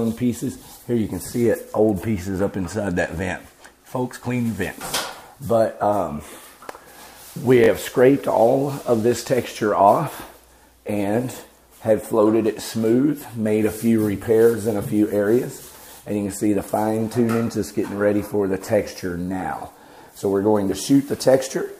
pieces. Here you can see it, old pieces up inside that vent. Folks, clean your vents. But um, we have scraped all of this texture off and have floated it smooth, made a few repairs in a few areas, and you can see the fine tuning just getting ready for the texture now. So we're going to shoot the texture,